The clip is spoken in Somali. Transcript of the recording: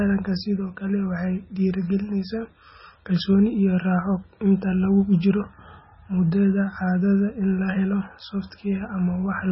taranka sidoo kale waxay dhiirrigelisaa kalsooni iyo raaxo inta lagu jiro muddada caadada in la helo Softcare ama wax